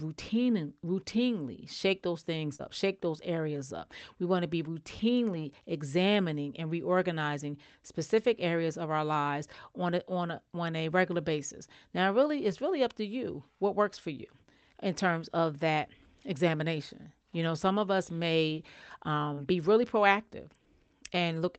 routine routinely shake those things up, shake those areas up. We want to be routinely examining and reorganizing specific areas of our lives on a, on a, on a regular basis. Now really it's really up to you what works for you in terms of that examination. You know, some of us may um, be really proactive and look